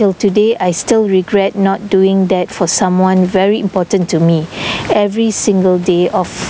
till today I still regret not doing that for someone very important to me every single day of